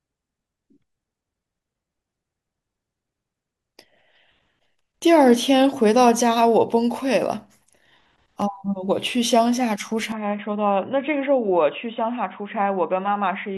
第二天回到家，我崩溃了。呃我去乡下出差，收到，那这个时候我去乡下出差，我跟妈妈是一